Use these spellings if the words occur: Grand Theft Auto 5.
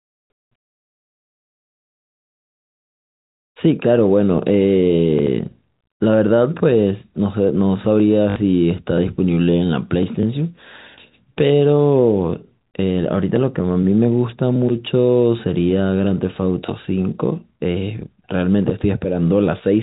Sí, claro, bueno, eh, la verdad pues no sé, no sabría si está disponible en la PlayStation, Pero eh, ahorita lo que a mí me gusta mucho sería Grand Theft Auto 5. Eh, realmente estoy esperando la 6.